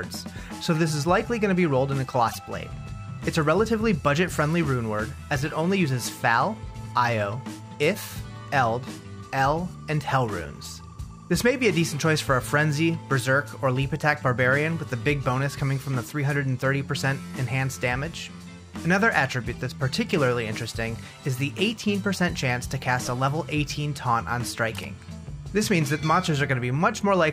so this is likely going to be rolled in a Colossus Blade. It's a relatively budget-friendly rune word, as it only uses Fal, Io, Ith, Eld, El, and Hel runes. This may be a decent choice for a Frenzy, Berserk, or Leap Attack Barbarian with the big bonus coming from the 330% enhanced damage. Another attribute that's particularly interesting is the 18% chance to cast a level 18 taunt on striking. This means that monsters are going to be much more likely